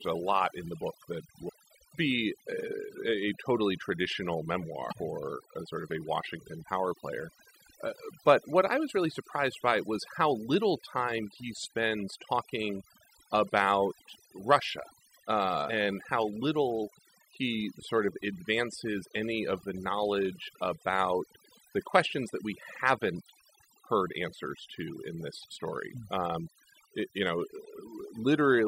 a lot in the book that will be uh, a, a totally traditional memoir for a sort of a Washington power player. Uh, but what I was really surprised by was how little time he spends talking about Russia uh, and how little he sort of advances any of the knowledge about the questions that we haven't heard answers to in this story. Mm. Um, it, you know, literally